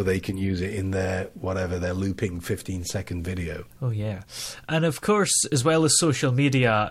they can use it in their whatever, their looping 15 second video. Oh, yeah. And of course, as well as social media,